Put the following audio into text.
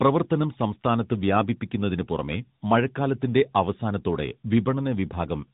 പ്രവർത്തനം സംസ്ഥാനത്ത് വ്യാപിപ്പിക്കുന്നതിന് പുറമേ മഴക്കാലത്തിന്റെ അവസാനത്തോടെ വിപണന വിഭാഗം